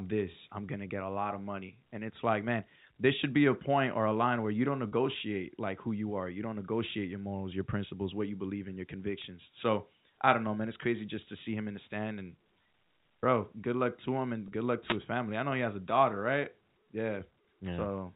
this, I'm gonna get a lot of money, and it's like, man, this should be a point or a line where you don't negotiate like who you are. You don't negotiate your morals, your principles, what you believe in, your convictions. So I don't know, man. It's crazy just to see him in the stand and. Bro, good luck to him and good luck to his family. I know he has a daughter, right? Yeah. yeah. So